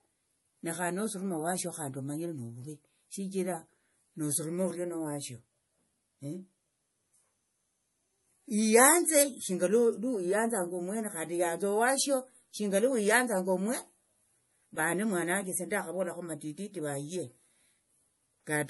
nekhandi nosuruma owashio khandi omanye novuvi shichira nosurume oriena owashio iyanze shinga lolowiyanzanga omwene khandi yanza owashio shinga luwiyanzanga omwene khandi yanza owashio shinga luwiyanzanga omwe vane mwana wanje esie ndakhavolakho matititi vaye